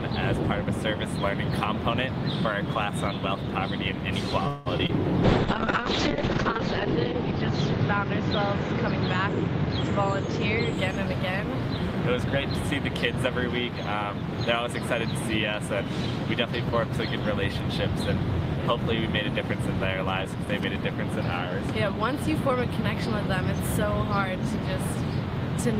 as part of a service learning component for our class on wealth, poverty, and inequality. Um, after the class ended, we just found ourselves coming back to volunteer again and again it was great to see the kids every week. Um, they're always excited to see us, and we definitely formed some good relationships. and Hopefully we made a difference in their lives because they made a difference in ours. Yeah, once you form a connection with them, it's so hard to just, to